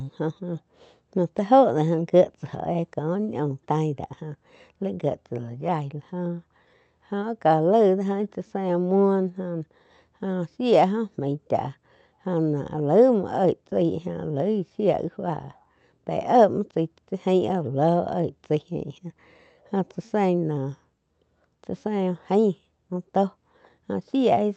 joh tá oh do jo gíe tsá óh éh có úh ñi aum tain dá jó laig gié tsá lá yaí joh, joh áh laig dó óh íh tsá sein úhh muo jo-jo shía jo main chá jo áh laig muo oig tsái jo lai shía fá tsá pe éh muo tsaí tsá ti jain áh lo oig tsaí jó tsá sein noh tsá sein úh jain shía la saig